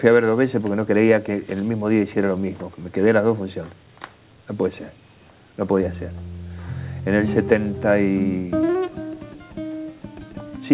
fui a ver dos veces porque no creía que el mismo día hiciera lo mismo. Me quedé las dos funciones. No puede ser, no podía ser. En el 75,